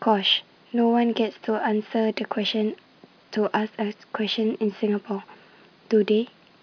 gosh no one gets to answer the question to ask as question in Singapore do they